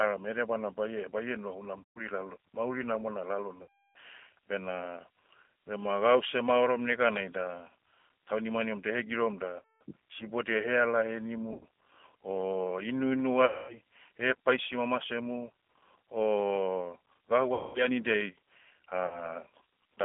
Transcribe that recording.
daram edebana baie- baie noho una lalo- mauri namona lalonai, bena, bema gau semaorom neganai da, taunimanim dehegirom da, sibodia eheala henimu. O, inuinu ehepaisi mamasemu, o, gau anidiai,